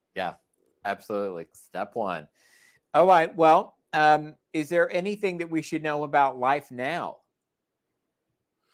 yeah absolutely step one all right well um, is there anything that we should know about life now